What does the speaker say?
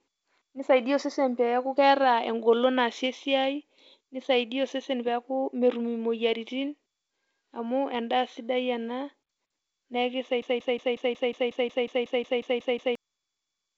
nisaidia osesen peku keeta engolon naasie esiai ,nisaidia osesen peku metum imoyiaritin amu endaa sidai ena neku kisaidia